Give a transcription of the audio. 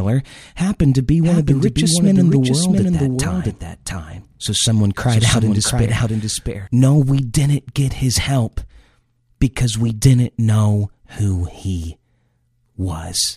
happened to be one of the richest men in the world at that time. So someone cried out in despair, No, we didn't get his help because we didn't know who he was.